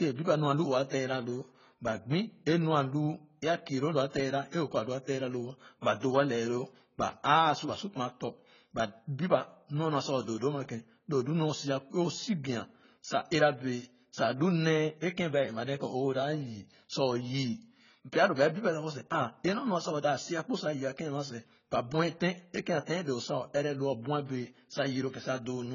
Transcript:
bip ah nor a lu o a tera loo ba gbo é lu a nu a kii loo lo a tera é kɔ tu atera loo ba doo a lɛɛ loo ba su sa kuma tɔ ba dip ay nu a nwa sa o doo doo ama kèn lo nu nee o sia kpo é si gia a é ra bee sa lu nee é kèn ba ɛnma dee kɔ o da yii sa o yii pya lo ba bip a kɔ o da yii sa o yii pya lo ba bip a kɔ sa é nu lua sa o si akpo si yii akem amia se ba bweten é kèn a ten doo sa o ɛrɛ lo buɛ bɛɛ sa yii lo kèn sa doo nu